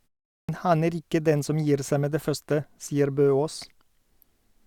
Men han er ikke den som gir seg med det første, sier Bøås.